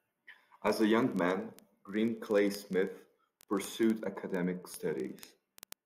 As a young man, Green Clay Smith pursued academic studies.